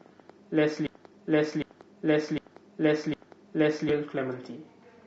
Leslie Cecil Clementi